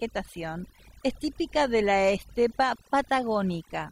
vegetación es típica de la estepa patagónica.